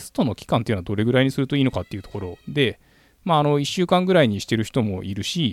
ストの期間っていうのはどれぐらいにするといいのかっていうところで、まあ、あの1週間ぐらいにしてる人もいるし、